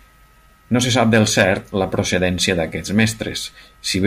No se sap del cert la procedència d'aquests mestres, si